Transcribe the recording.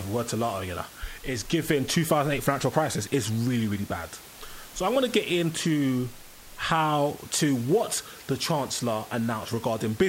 words to lot, you know, is given 2008 financial crisis. It's really, really bad. So I'm going to get into how to what the Chancellor announced regarding